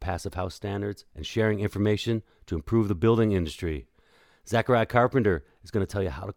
passive house standards and sharing information to improve the building industry. Zachariah Carpenter is going to tell you how to